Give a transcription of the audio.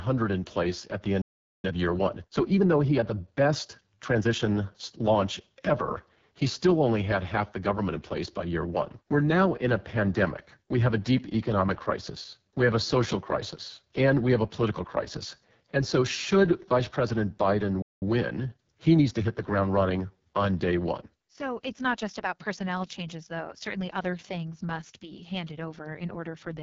in place at the end of year one. So even though he had the best transition launch ever, he still only had half the government in place by year one. We're now in a pandemic. We have a deep economic crisis, we have a social crisis, and we have a political crisis. And so, should Vice President Biden win, he needs to hit the ground running on day one. So it's not just about personnel changes, though. Certainly, other things must be handed over in order for this